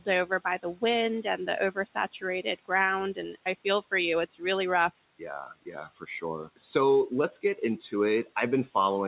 over by the wind and the oversaturated ground. And I feel for you, it's really rough. Yeah, yeah, for sure. So let's get into it. I've been following